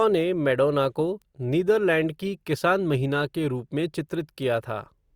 ने मैडोना को, नीदरलैंड की किसान महिना के रूप में चित्रित किया था